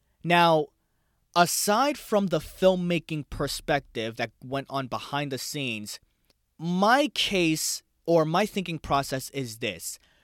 Now, aside from the filmmaking perspective that went on behind the scenes, my case or my thinking process is this.